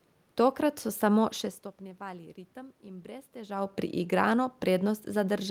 Tokrat so samo še stopnjevali ritem in brez težav priigrano prednost zadržali.